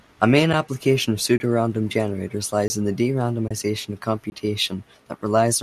A main application of pseudorandom generators lies in the de-randomization of computation that relies